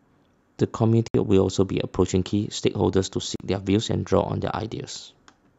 the committee will also be approaching key stakeholders to seek their views and draw on their ideas